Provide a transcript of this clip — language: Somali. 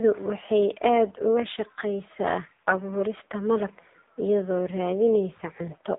waxay aad uga shaqaysaa abuurista malab, iyadoo raadinaysa cunto.